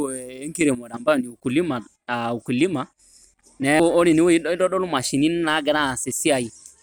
enkiremore, ambao ni ukulima, neku ore enewoi kitodolu mashinini nagira aas esiai